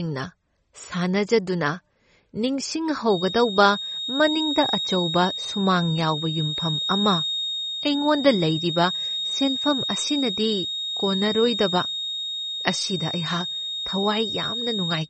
ꯁꯥꯟꯅꯖꯗꯨꯅ ꯅꯤꯡꯁꯤꯡꯍꯧꯒꯗꯕ ꯃꯅꯤꯡꯗ ꯑꯆꯧꯕ ꯁꯨꯃꯥꯡ ꯌꯥꯎꯕ ꯌꯨꯝꯐꯝ ꯑꯃ ꯑꯩꯉꯣꯟꯗ ꯂꯩꯔꯤꯕ ꯁꯦꯟꯐꯝ ꯑꯁꯤꯅꯗꯤ ꯀꯣꯟꯅꯔꯣꯏꯗꯕ ꯑꯁꯤꯗ ꯑꯩꯍꯥꯛ ꯊꯋꯥꯏ ꯌꯥꯝꯅ ꯅꯨꯡꯉꯥꯏꯈꯤꯗꯦ